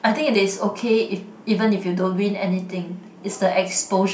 I think it is okay if even if you don't win anything it's the exposure